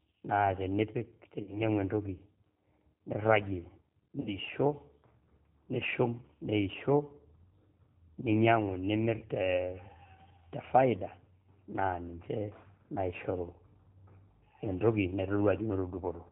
naa tinipik tininyang'u entoki niragie neisho, nishum neisho, ninyang'u nimir te faida naa ninche naishoru entoki naitodolu ajo inoto dupoto.